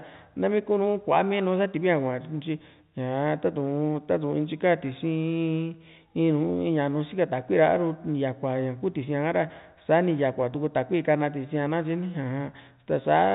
nami kuunu kua mi nùù sativía kuaña tyi ña tatu´n tatu´n ntyi ka tisi ii´n ña nùù sika takui ra a´ru yakua ña kuu tisi´n a´ra sani yakua tuku takuiikana tisíaa na katyeni aja ta sa